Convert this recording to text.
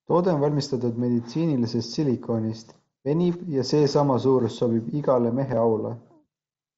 Toode on valmistatud meditsiinilisest silikoonist, venib ja seesama suurus sobib igale meheaule.